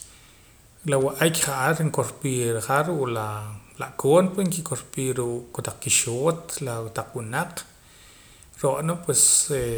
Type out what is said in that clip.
la wa'ak ja'ar nkorpii ja'ar ruu' la la'koon pue la'koon nkikorpii ruu' kotaq kixoot la kotaq winaq ro'na pues